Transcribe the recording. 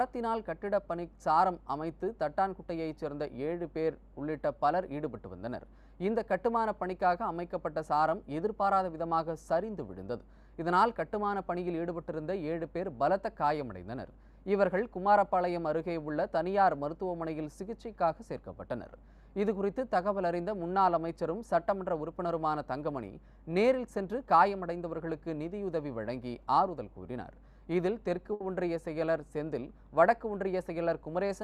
மரத்தினால் கட்டிடப்பணி சாரம் அமைத்து தட்டான்குட்டையைச் சேர்ந்த ஏழு பேர் உள்ளிட்ட பலர் ஈடுபட்டு வந்தனர் இந்த கட்டுமான பணிக்காக அமைக்கப்பட்ட சாரம் எதிர்பாராத விதமாக சரிந்து விழுந்தது இதனால் கட்டுமான பணியில் ஈடுபட்டிருந்த ஏழு பேர் பலத்த காயமடைந்தனர் இவர்கள் குமாரபாளையம் அருகே உள்ள தனியார் மருத்துவமனையில் சிகிச்சைக்காக சேர்க்கப்பட்டனர் இது குறித்து தகவல் அறிந்த முன்னாள் அமைச்சரும் சட்டமன்ற உறுப்பினருமான தங்கமணி நேரில் சென்று காயமடைந்தவர்களுக்கு நிதியுதவி வழங்கி ஆறுதல் கூறினார் இதில் தெற்கு ஒன்றிய செயலர் செந்தில் வடக்கு ஒன்றிய செயலர் குமரேசன்